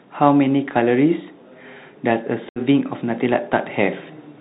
How Many Calories Does A Serving of Nutella Tart Have